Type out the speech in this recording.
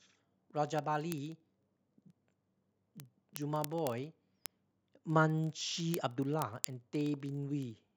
Rajabali Jumabhoy Munshi Abdullah and Tay Bin Wee